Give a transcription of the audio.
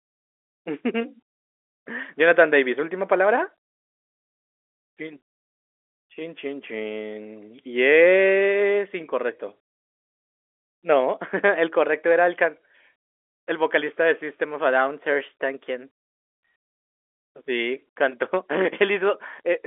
Jonathan Davis, última palabra. Chin, chin, chin, chin. Y es incorrecto. No, el correcto era el, can- el vocalista de System of a Down, Serge Tankian. Sí, cantó. Él hizo, eh,